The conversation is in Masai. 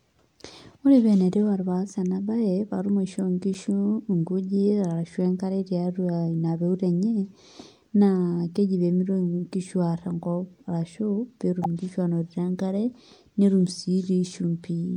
Ore paa enetipata paas enabaye paatum aishoo nkishu nkujit arashu enkare tiatua ina peut enye naa keji pee mitoki nkishu aar enkop arshu pee etumoki nkishu aanotito enkare netum sii toi shumbi.